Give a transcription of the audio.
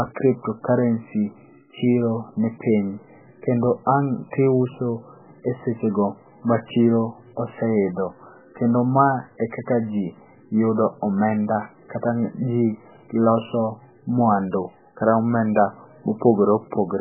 crypto currency chiro ni piny kendo ang' to iuso esechego ma chiro oseidho kendo ma ekaka jii yudo omenda kata jii loso mwandu kata omenda mopogore opogore